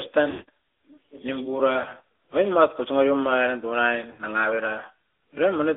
ostan nimpura oin ma tokotsiu omairon tunain nanga avera. Oiran